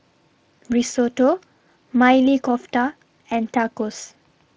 Risotto Maili Kofta and Tacos